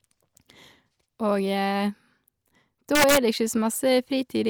Og da er det ikke så masse fritid